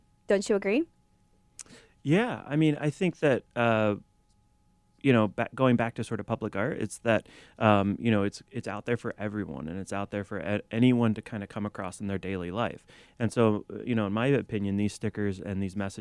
Don't you agree? Yeah. I mean, I think that. Uh you know, back, going back to sort of public art, it's that um, you know it's it's out there for everyone, and it's out there for anyone to kind of come across in their daily life. And so, uh, you know, in my opinion, these stickers and these messages